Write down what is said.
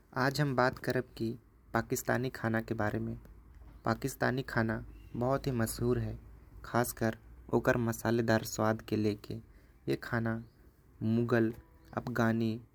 पाकिस्तानी खाना बहुत मशहूर हवे अपन मसालेदार खाना बर। एमन के खाना मुग़ल अफगानी